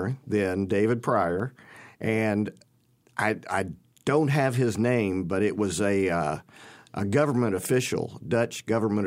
then David Pryor, and I, I, don't have his name, but it was a uh, a government official, Dutch government